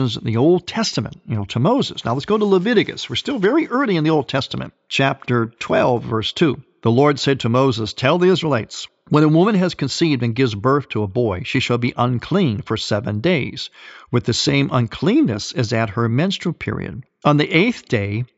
in the Old Testament, you know, to Moses. Now let's go to Leviticus. We're still very early in the Old Testament, chapter 12, verse 2. The Lord said to Moses, Tell the Israelites, when a woman has conceived and gives birth to a boy, she shall be unclean for seven days, with the same uncleanness as at her menstrual period. On the eighth day,